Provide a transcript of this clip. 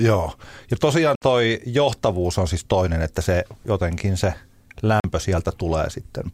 Joo, ja tosiaan toi johtavuus on siis toinen, että se jotenkin se lämpö sieltä tulee sitten